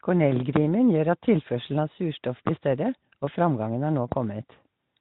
Cornell-grimen gjør at tilførselen av surstoff blir større og framgangen har nå kommet.